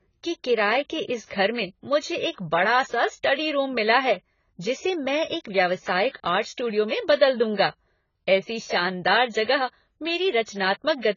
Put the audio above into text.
कि किराये के इस घर में मुझे एक बड़ा सा स्टडी रूम मिला है जिसे मैं एक व्यावसायिक आर्ट स्टूडियो में बदल दूंगा। ऐसी शानदार जगह मेरी रचनात्मक